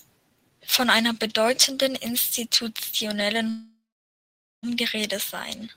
Von einer bedeutenden institutionellen kaum die Rede sein.